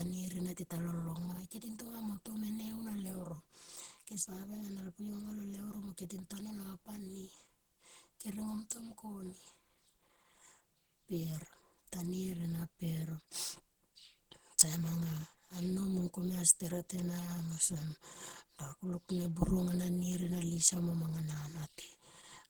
nir enana pe tita lolong ma ke tintonga mo to mene aun lo leuro ke save anga nalpu yo nenga lo leuro mo ke tintanun lon hap ani ke ringomtom kone per tanir ena per taim anga a nou mungkemia steret ena em osem dakulik ne burong ana nir ena lisa ma manga a nana ti